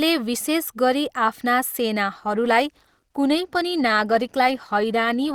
विशेष गरी आफ्ना सेनाहरूलाई कुनै पनि नागरिकलाई हैरानी